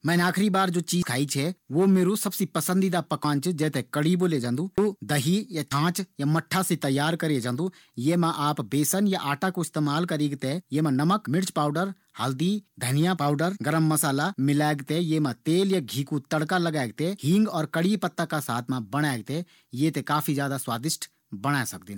मैंन आखिरी बार जू चीज खायी छै वू मेरु सबसे पसंदीदा पकवान च। जै थें कड़ी बोले जांदू। या दही या छाछ से तैयार करै जांदी ये मा आप आटा या बेसन कू इस्तेमाल करीक ये मा नमक, मिर्च, हल्दी, धनिया पाउडर, गर्म मसाला मिलेक ये मा घी या तेल कू तड़का लगेक हींग और कड़ी पत्ता का साथ मा यी थें काफ़ी ज्यादा स्वादिष्ट बणाये जै सकदु।